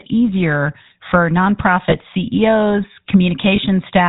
easier for nonprofit CEOs, communication